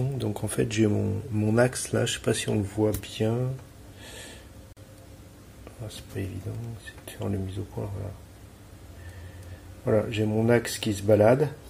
Donc, en fait, j'ai mon, axe là. Je ne sais pas si on le voit bien. Ah, c'est pas évident. C'est en mise au point. voilà j'ai mon axe qui se balade.